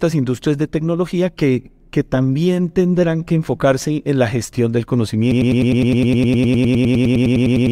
industrias de tecnología que que también tendrán que enfocarse en la gestión del conocimiento